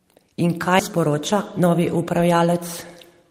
In kaj sporoča novi upravljalec?